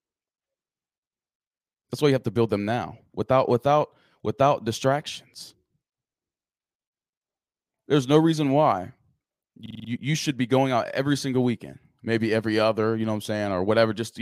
That's why you have to build them now without without without distractions. There's no reason why you, you should be going out every single weekend, maybe every other, you know what I'm saying, or whatever, just